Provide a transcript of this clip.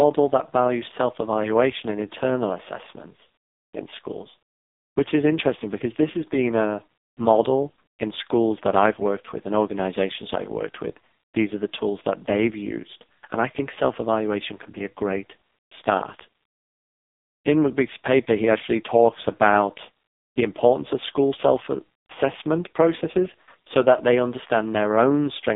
model that values self evaluation and internal assessments in schools, which is interesting because this has been a model in schools that I've worked with and organizations I've worked with. These are the tools that they've used. And I think self evaluation can be a great start. In McBeath's paper, he actually talks about the importance of school self assessment processes so that they understand their own strengths